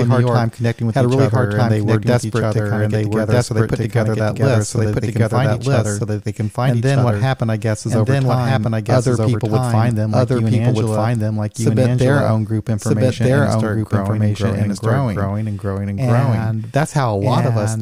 in New York had a really hard time connecting with each other, and they were desperate to kind of get together. So they put together that list so that they can find each other. And then what happened, I guess, is over time, other people would find them, like you and Angela, submit their own group information, and it started growing and growing and growing. And